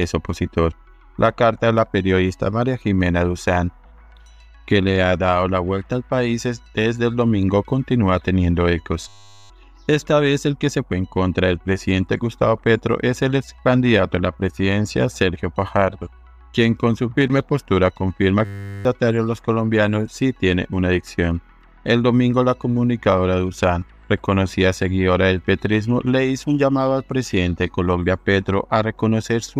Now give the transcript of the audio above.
es opositor. La carta de la periodista María Jimena Duzán, que le ha dado la vuelta al país desde el domingo, continúa teniendo ecos. Esta vez el que se fue en contra del presidente Gustavo Petro es el ex candidato a la presidencia Sergio Pajardo quien con su firme postura confirma mandatario de los colombianos sí tiene una adicción. El domingo la comunicadora Dusan, reconocida seguidora del petrismo, le hizo un llamado al presidente de Colombia Petro a reconocer sus